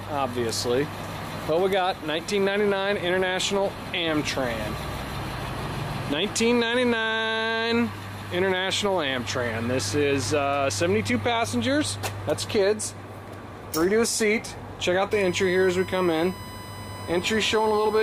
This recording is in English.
obviously. But we got 1999 International Amtran. 1999 International Amtran. This is uh, 72 passengers, that's kids. Three to a seat. Check out the entry here as we come in. Entry showing a little bit